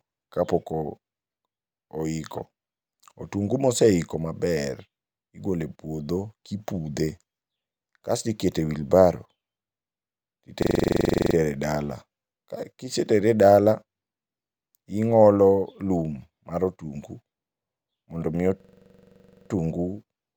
kapok oiko . Otungo moseiko maber igole puodho kipudhe kasto ikete wheelbarrow titere dala kisetere dala ing'olo lum mar otungu mondo mii otungu